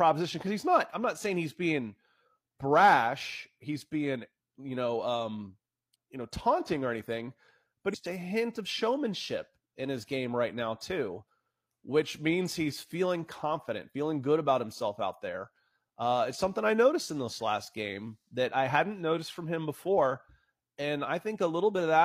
proposition because he's not. I'm not saying he's being brash. He's being, you know, um, you know taunting or anything, but just a hint of showmanship in his game right now too, which means he's feeling confident, feeling good about himself out there. Uh, it's something I noticed in this last game that I hadn't noticed from him before, and I think a little bit of that